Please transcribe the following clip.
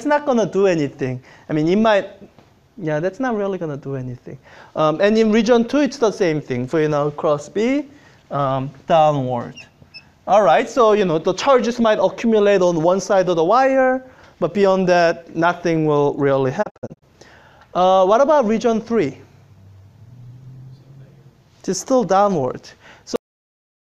not going to do anything. I mean, it might yeah, that's not really going to do anything. Um, and in region 2, it's the same thing for, you know, cross B, um, downward. All right, so, you know, the charges might accumulate on one side of the wire, but beyond that, nothing will really happen. Uh, what about region 3? It's still downward. So